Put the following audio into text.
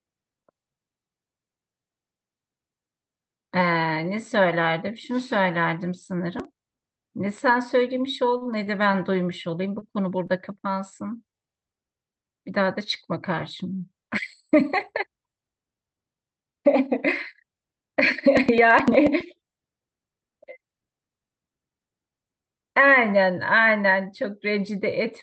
ee, ne söylerdim? Şunu söylerdim sanırım. Ne sen söylemiş ol, ne de ben duymuş olayım. Bu konu burada kapansın. Bir daha da çıkma karşıma. Yani Aynen, aynen çok rencide